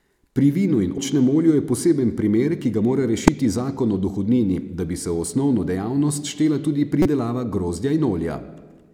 Pri vinu in oljčnem olju je poseben primer, ki ga mora rešiti zakon o dohodnini, da bi se v osnovno dejavnost štela tudi pridelava grozdja in olja.